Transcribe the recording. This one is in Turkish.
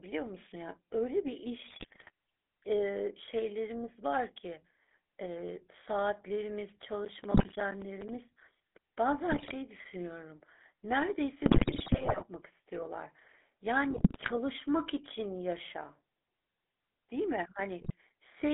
biliyor musun ya? Öyle bir iş e, şeylerimiz var ki e, saatlerimiz, çalışma düzenlerimiz. Bazen şey düşünüyorum. Neredeyse bizi şey yapmak istiyorlar. Yani çalışmak için yaşa, değil mi? Hani senin